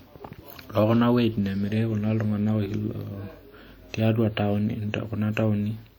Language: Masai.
tekuna wuejitin emiri, te kuna townini